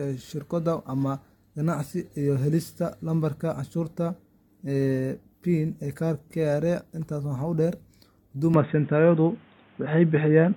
shirkado ama ganacsiyo, iyo helista lambarka canshuur bixiyaha PIN ee KRA. Intaas waxaa dheer, Huduma Centre-yadu waxay bixiyaan